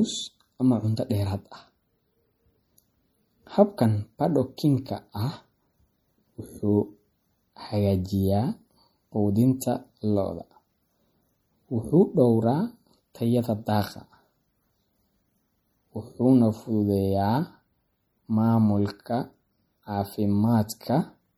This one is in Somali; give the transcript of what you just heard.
ama cunto dheeraad ah. Habkan paddockingka ah wuxuu hagaajiyaa quudinta lo’da, wuxuu dhowraa tayada daaqa, wuxuuna fududeeyaa maamulka caafimaadka